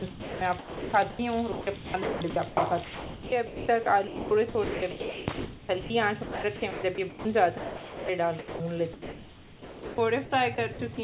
बनते हैं तो मैं आपको दिखाती हूँ रुके अपने आलू अंडे भी आपको दिखाती हूँ ये अभी तक आलू थोड़े थोड़े अभी हल्की आँच मैंने रखे हुए हैं जब ये भून जाते डाल भून लेते पकौड़े फ्राई कर चुकी